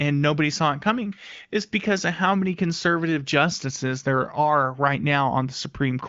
and nobody saw it coming is because of how many conservative justices there are right now on the Supreme